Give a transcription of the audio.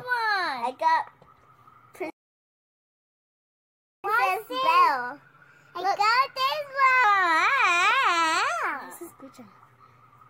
one! I got Princess Belle. I Look. got this one. This is good job.